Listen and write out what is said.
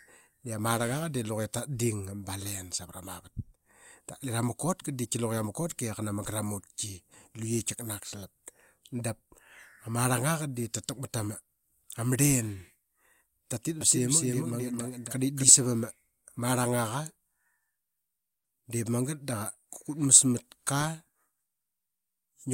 arlangraqa de luqe tatding ama balen savrama vat dap lira kotka de lira ma kotka ip ma gramutki ip kiknak salap. Ama arlangaqa de diip takmat nama arlen. Tatit ba simak dep magat da qa dikdik sap ama arlangaqa, diip magat daqa ba